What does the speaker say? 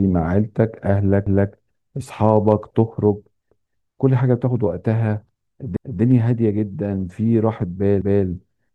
مع عيلتك أهلك أصحابك تخرج كل حاجة بتاخد وقتها الدنيا هادية جدا في راحة بال